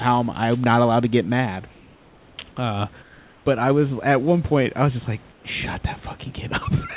how am I not allowed to get mad? Uh, but I was at one point I was just like, shut that fucking kid